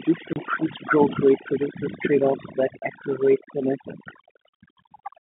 This increased growth rate produces trade-offs that accelerate senescence.